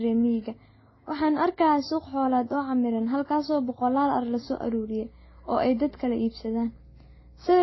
u muuqdaa mid ku saabsan mowduuc xirfadeed ama tacliin sare,